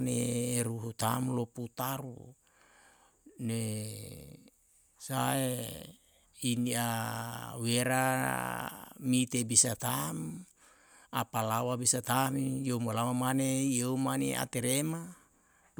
mane eru hu tamlo putaru ne sahae in ya wera mite bisa ta'm apalawa bisa tam iyo molama mane i eu mane a terema